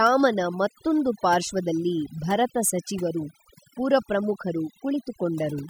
ರಾಮನ ಮತ್ತೊಂದು ಪಾರ್ಶ್ವದಲ್ಲಿ ಭರತ ಸಚಿವರು ಪುರಪ್ರಮುಖರು ಕುಳಿತುಕೊಂಡರು